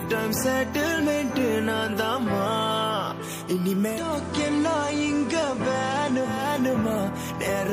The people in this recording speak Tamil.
டைம் செட்டில்மெண்ட் நான் தாமா இனிமே டிக்டாக் எல்லாம் இங்க வேணுமா நேரா